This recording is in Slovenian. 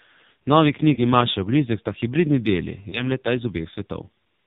Novi knjigi Maše Ogrizek sta hibridni deli, jemljeta iz obeh svetov.